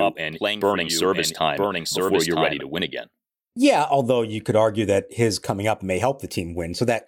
up playing for you and burning service time before you're ready to win again. Yeah, although you could argue that his coming up may help the team win. So that